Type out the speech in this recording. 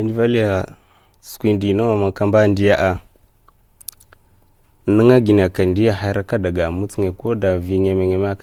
ndvelya skwi indi ndawa a' kawa ndiyaa, ninga gina a, ka ndiya'a, har a' kaga mitsi ngaua koda vhi ngeme ngeme a'